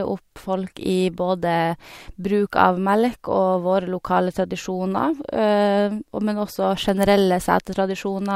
opp folk i både bruk av melk og våre lokale tradisjoner og Men også generelle setertradisjoner.